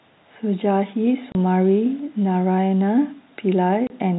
Suzairhe Sumari Naraina Pillai and